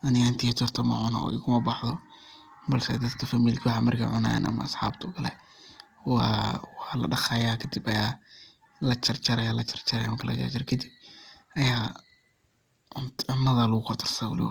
ani ahanteyda horta macuno igumabaxdo balse dadka familiga waxan markay cunayan ama asxabta okale wa ladaqaya kadib aya lajarjaray lajarjaraya marki lajarjara kadiib aya cunuda lugu kordarsanaya wliwa